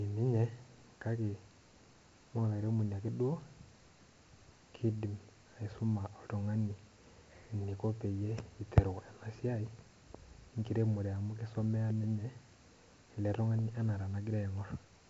ninye kake maloremoni ake keidim aisuma oltungani eniko peiteru enasiaenkiremore amu etiu eletungani ana